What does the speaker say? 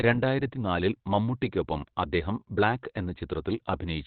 രണ്ടായിരത്തിനാലിൽ മമ്മൂട്ടിക്കൊപ്പം അദ്ദേഹം 'ബ്ലാക്ക്' എന്ന ചിത്രത്തിൽ അഭിനയിച്ചു.